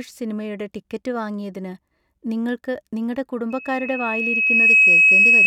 സിനിമയുടെ ടിക്കറ്റു വാങ്ങിയതിനു നിങ്ങൾക്ക് നിങ്ങടെ കുടുംബക്കാരുടെ വായിലിരിക്കുന്നത് കേൾക്കേണ്ടി